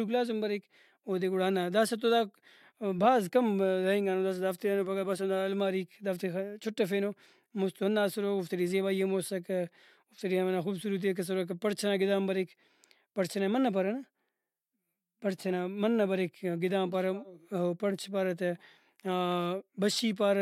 لازم بریک اودے گڑا ہندا داسہ تو داک بھاز کم رہینگانو داسہ دافتے اینو پھگہ بس ہندا الماریک دافتے چُٹفینو مُست تو ہندا اسرہ اوفتے ٹی زیبائی ہمو اسکہ اوفتے ٹی ہمونا خوبصورتیک اسرکہ پڑچ ئنا گدان بریک پڑچ ئنائے منہ پارہ نہ پڑچ ئنا منہ بریک گدان پارہ پڑچ پارہ تہ بشی پارہ